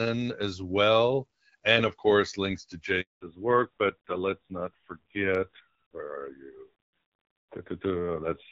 as well, and of course, links to Jace's work. But uh, let's not forget where are you? That's